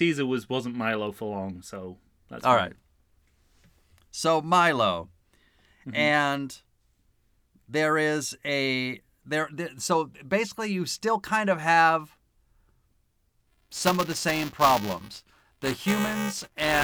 Caesar was wasn't Milo for long, so that's all fine. right. So Milo, mm-hmm. and there is a there, there. So basically, you still kind of have some of the same problems. The humans